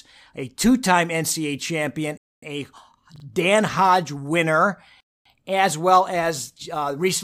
A two time NCAA champion, a Dan Hodge winner as well as uh, recently